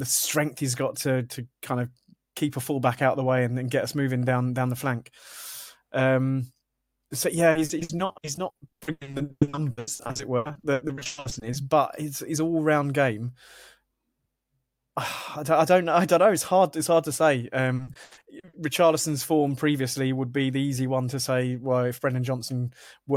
the strength he's got to to kind of keep a fullback out of the way and, and get us moving down down the flank. Um, so yeah, he's he's not he's not bringing the, the numbers as it were that, that Richarlison is, but his his all round game. I don't, I don't, I don't know. It's hard. It's hard to say. Um, Richarlison's form previously would be the easy one to say. Well, if Brennan Johnson were